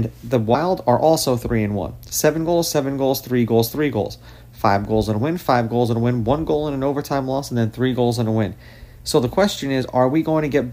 the Wild are also three and one. Seven goals, seven goals, three goals, three goals. Five goals and a win, five goals and a win, one goal and an overtime loss, and then three goals and a win. So the question is, are we going to get